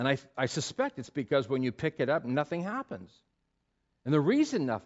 And I, I suspect it's because when you pick it up, nothing happens. And the reason nothing